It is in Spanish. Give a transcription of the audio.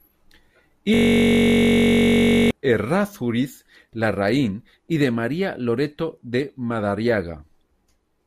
Hijo Errázuriz Larraín y de María Loreto de Madariaga.